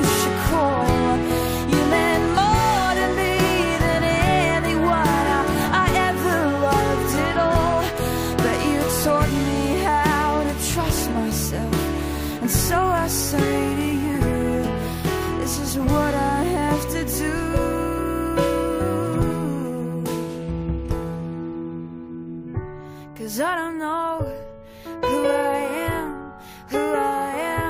so I say to you, this is what